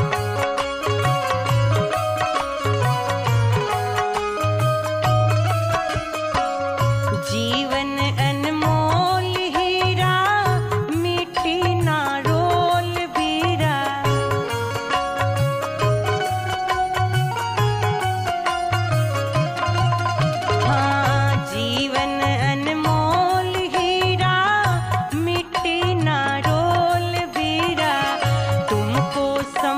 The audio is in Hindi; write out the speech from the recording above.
जीवन अनमोल हीरा मिट्टी ना रोल बीरा तुमको